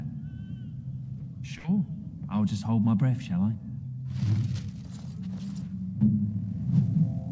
Sure, I'll just hold my breath, shall I?